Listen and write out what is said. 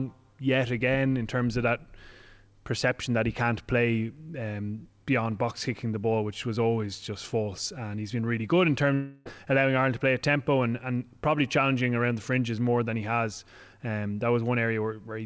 yet again in terms of that perception that he can't play um, beyond box kicking the ball, which was always just false. And he's been really good in terms allowing Ireland to play at tempo and, and probably challenging around the fringes more than he has. Um, that was one area where, where he